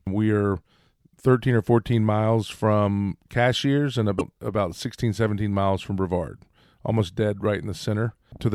We are 13 or 14 miles from Cashiers and about about 16 17 miles from Brevard. Almost dead right in the center. To the